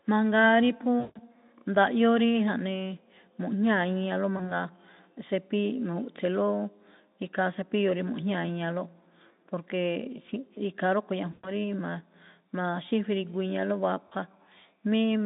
Mangaa rí phúú ndaꞌyóo rí ja̱ꞌnee mu̱jñáa iñaló mangaa, cepillo, mu̱ꞌtselóó ikhaa cepillo rí mu̱jñáa iñalóꞌ, porque xíꞌ-ikhaa rúꞌkho̱ ñajuun rí ma̱-ma̱xífrigu iñaló wapha. Mí